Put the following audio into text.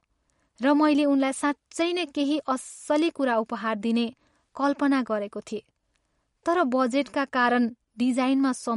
र मैले उनलाई साँच्चै नै केही अस्सली कुरा उपहार दिने कल्पना गरेको थिएँ। तर बजेटका कारण डिजाइनमा